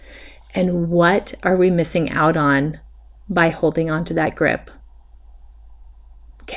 And what are we missing out on by holding on to that grip?